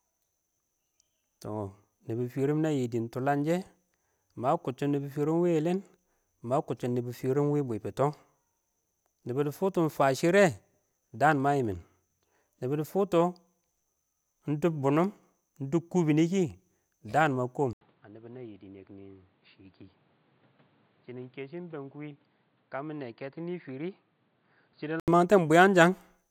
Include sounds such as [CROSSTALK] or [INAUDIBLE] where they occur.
tɔɔh nɪbɪ fɪrɪm ɪng nəyɪ dɪn tulang shɛ ma kutchim ɪng nɪbɪ fɪrɪm wɪɪn yɪlɪn ɪng mə kʊcchʊn nɪbɪ fɪrɪm wɪ bwɛbʊtʊ nɪbʊ ɪng fʊktʊ ɪng fə shɪr yɛ dəən ɪng mə yɪmɪ nɪ bʊ dɪ fʊktɔ [NOISE] ɪng dʊb bonumɪng dʊb kʊbɪnɪ yɛ daan ma koom a nɪbʊl nə yɪ dɪn yə kɪnɪ shɪ shinin keshɪ ɪng bang kuwɪ kamɪ nɛ keto nifiri [NOISE] shɪdo dɪ ɪng məngtɔ ɪng bwɛnsən